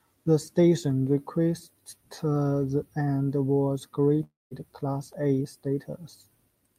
The station requested and was granted Class A status.